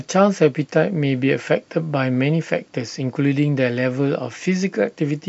child's appetite may be affected by many factors including their level of physical activity